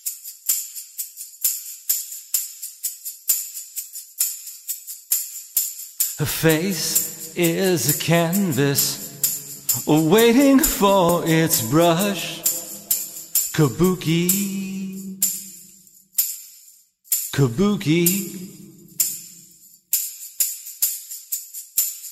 Her face is a canvas waiting for its brush. Kabuki, kabuki.